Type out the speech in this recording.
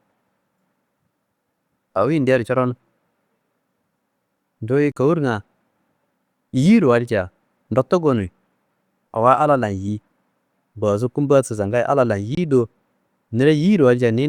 Awo yindiadi coron nduye korga yiyiro walca ndutto ngoni, awa Allah lan yiyi mboaso, kumbasusa ngayi Allah lan yiyi do niro yiyiro walcia niyi